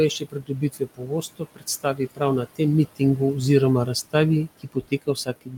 pridobitve pogosto predstavi prav na tem mitingu oziroma razstavi, ki poteka vsaki dve